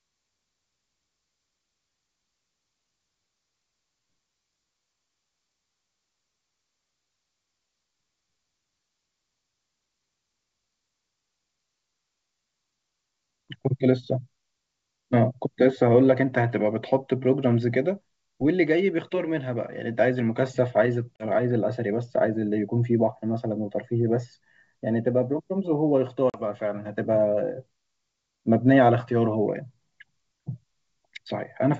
كنت لسه اه كنت لسه هقول لك انت هتبقى بتحط بروجرامز كده واللي جاي بيختار منها بقى يعني انت عايز المكثف عايز التر... عايز الاثري بس عايز اللي يكون فيه بحر مثلا وترفيهي بس يعني تبقى بروجرامز وهو يختار بقى فعلا هتبقى مبنية على اختياره هو يعني صحيح انا في